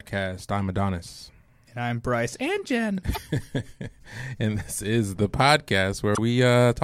Podcast. I'm Adonis. And I'm Bryce and Jen. and this is the podcast where we uh, talk